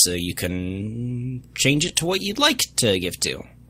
so you can change it to what you'd like to give to